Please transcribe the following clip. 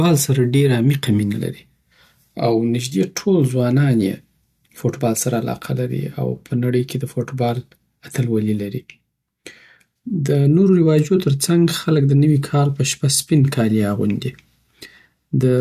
سره ډیره عمیقه مینه لری او نژدی ټول ځوانان یی دفوټبال سره علاق لری او په نړی کی دفوټبال اتل ولی لری دنور رواجونو ترڅنګ خلک د نوي کال په شپه سپین کالي اغوندي. د